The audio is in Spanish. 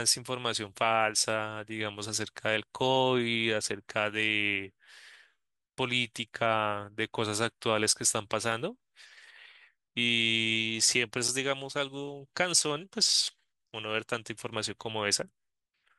información falsa, digamos, acerca del COVID, acerca de política, de cosas actuales que están pasando. Y siempre es, digamos, algo cansón, pues, uno ver tanta información como esa.